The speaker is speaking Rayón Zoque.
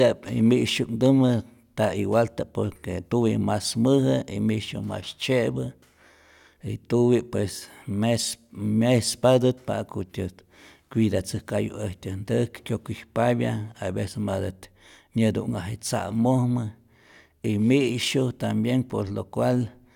mi'syujinhtumä nta igualta'p por que tuwi mas mäja' y mi'syu' mas tzye'pä y tuwi pues mes mespatät ja'kutyät cuidatzäjkayu äjtyän ntäjk, kyokijpapya, hay vece matät nyätu'nhaje tzamojmä y mi'syu tambien por lo cual